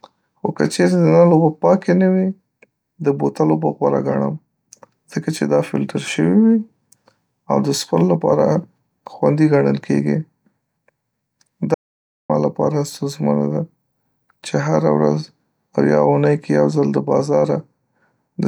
خو، که چیرې د نل اوبه پاکې نه وي نو د بوتل اوبه غوره ګڼم، ځکه چې دا فلټر شوي وي او د څښلو لپاره خوندي ګڼل کیږي دا لپاره ستونزمنده ده چې هره ورځ او یا اونئ کې یوځل د بازاره